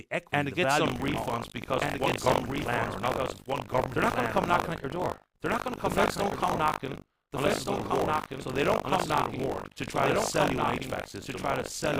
equity and the value of your home, and to get some refunds because of one government plan or another, they're not going to come knocking at your door. The feds don't come knocking unless it's with a warrant. So they don't come knocking to try to sell you an HVAC system because